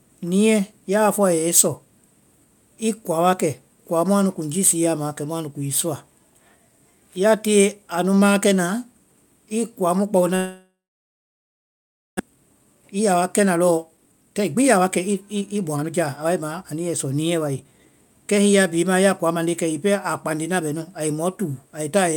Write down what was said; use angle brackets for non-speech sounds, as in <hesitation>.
Niiɛ ya fɔe a yɛi sɔ, i koa wa kɛ, koa mu anu kun jiísia a ma kɛ mu anu yɛ i sɔ. Ya tie anu maãkɛnaã, i koa mu kpao naã i ya a wa kɛna lɔɔ, taŋ gbi i ya a kɛ <hesitation> i bɔaŋ anu jáa, a wa ya ma anu yɛ i sɔ niɛ wae. kɛ hiŋi a bhi maã, ya koa mande kɛe hiŋi pɛɛ a kpanie na bɛ nu ai mɔ túu, ai táa a yɛ